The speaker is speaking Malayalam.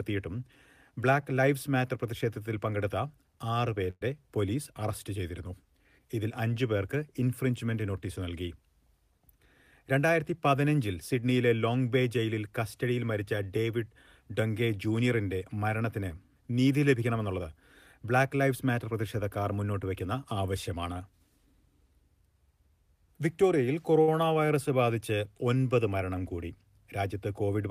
ഏർപ്പെടുത്തിയിട്ടും ബ്ലാക്ക് ലൈവ്സ് മാറ്റർ പ്രതിഷേധത്തിൽ പങ്കെടുത്ത ആറ് പേരെ പോലീസ് അറസ്റ്റ് ചെയ്തിരുന്നു ഇതിൽ അഞ്ചു പേർക്ക് ഇൻഫ്രിഞ്ച്മെന്റ് നോട്ടീസ് നൽകി രണ്ടായിരത്തി പതിനഞ്ചിൽ സിഡ്നിയിലെ ലോങ് ബേ ജയിലിൽ കസ്റ്റഡിയിൽ മരിച്ച ഡേവിഡ് ഡങ്കെ ജൂനിയറിന്റെ മരണത്തിന് നീതി ലഭിക്കണമെന്നുള്ളത് ബ്ലാക്ക് ലൈവ്സ് മാറ്റർ പ്രതിഷേധക്കാർ മുന്നോട്ട് വയ്ക്കുന്ന ആവശ്യമാണ് വിക്ടോറിയയിൽ കൊറോണ വൈറസ് ബാധിച്ച് ഒൻപത് മരണം കൂടി രാജ്യത്ത് കോവിഡ്